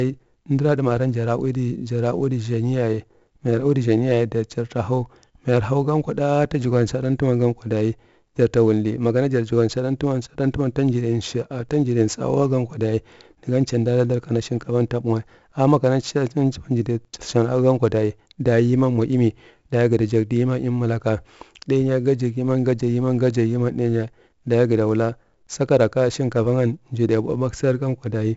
undura thum ara jara udi zayaye ma jar udi zanyaye jaja hau thā ta jugar sahidum man k daye for ta wule ma kana jak jugar shakuman tan jika sigmama daye negan chadi alaba tha shakabon tabawa anya tha aaye gadi yemi ga jak yemi ga jak yemi daye ga ta wula sakara ka shankabona jikiba parser ganko daye.